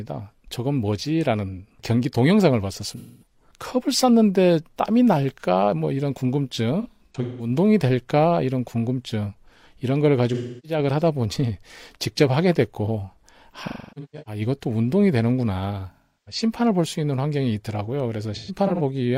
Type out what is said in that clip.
저건 뭐지라는 경기 동영상을 봤었습니다. 컵을 쌓는데 땀이 날까 뭐 이런 궁금증, 저게 운동이 될까 이런 궁금증 이런 걸 가지고 시작을 하다 보니 직접 하게 됐고 하다 보니 아 이것도 운동이 되는구나. 심판을 볼 수 있는 환경이 있더라고요. 그래서 심판을 보기